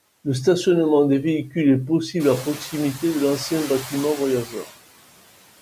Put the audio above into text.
Le stationnement des véhicules est possible à proximité de l'ancien bâtiment voyageurs.